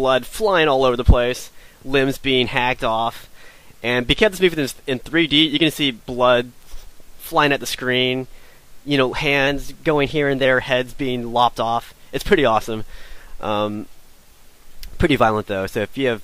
blood flying all over the place, limbs being hacked off, and because this movie is in 3D, you're gonna see blood flying at the screen, you know, hands going here and there, heads being lopped off. It's pretty awesome. Um, pretty violent though, so if you have,